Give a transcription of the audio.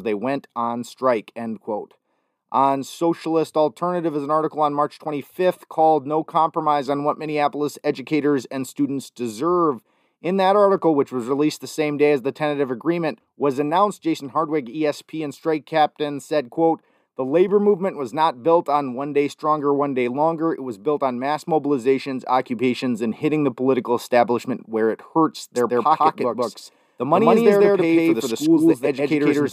they went on strike, end quote. On Socialist Alternative is an article on March 25th called No Compromise on What Minneapolis Educators and Students Deserve in that article, which was released the same day as the tentative agreement was announced, Jason Hardwig, ESP and strike captain, said, quote, the labor movement was not built on one day stronger, one day longer. It was built on mass mobilizations, occupations, and hitting the political establishment where it hurts their pocketbooks. The money is there to pay for the schools that educators and